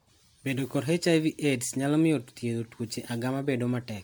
Bedo kod HIV/AIDS nyalo mioyo thiedho tuooche agama bedo matek.